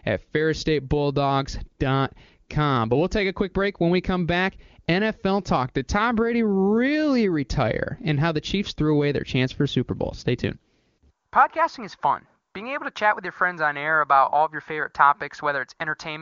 at ferrisstatebulldogs.com. But we'll take a quick break when we come back. NFL talk. Did Tom Brady really retire? And how the Chiefs threw away their chance for a Super Bowl. Stay tuned. Podcasting is fun. Being able to chat with your friends on air about all of your favorite topics, whether it's entertainment,